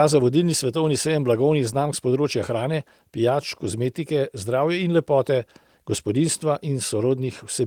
za vodilni svetovni sejem blagovnih znamk s področja hrane, pijač, kozmetike, zdravja in lepote, gospodinjstva in sorodnih